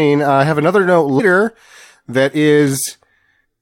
Uh, I have another note later that is